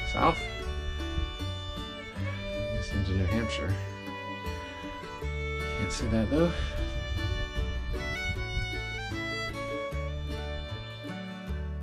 south. I guess into New Hampshire. Can't see that though.